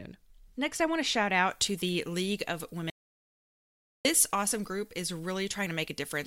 Next, I want to shout out to the League of Women This awesome group is really trying to make a difference